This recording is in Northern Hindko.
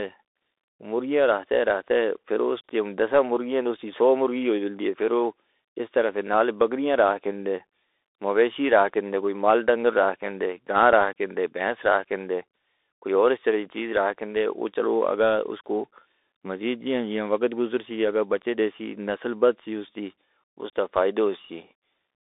مرگیاں رہتے رہتے پھر اس دن دسہ مرگیاں نے اسی سو مرگی ہو جُل دی ہے۔ پھر اس طرف نال بکریاں رہ کھندے موویشی رہ کھندے کوئی مال دنگر رہ کھندے گاں رہ کھندے بیس رہ کھندے کوئی اور اس طرح چیز رہ کھندے وہ چلوں اگہ اس کو مزید جین یہ وقت گزر سی اگہ بچے دے سی نسل بڑھ سی اس دی اس تا فائدہ ہو سی۔